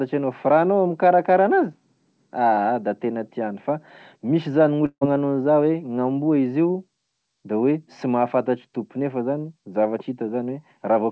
anao fa raha anao mikarakara an'azy, aah da tena tiany fa misy zany gn'olo magnano an'iza hoe gn'amboa izy io, da hoe sy mahafantatry tompony nefa 'zany zavatra hita 'zany hoe raha vao